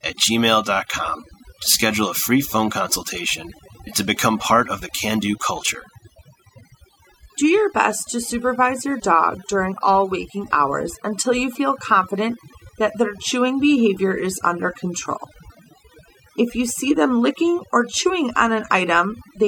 at gmail.com to schedule a free phone consultation and to become part of the can do culture. Do your best to supervise your dog during all waking hours until you feel confident that their chewing behavior is under control. If you see them licking or chewing on an item they